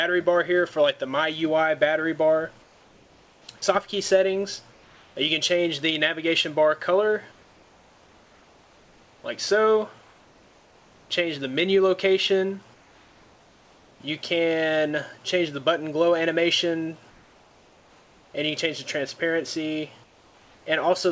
battery bar here for like the MIUI battery bar. Soft key settings. You can change the navigation bar color. Like so. Change the menu location. You can change the button glow animation and you can change the transparency and also